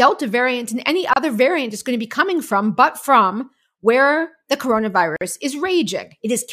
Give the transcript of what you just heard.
Delta variant and any other variant is going to be coming from but from where the coronavirus is raging? It is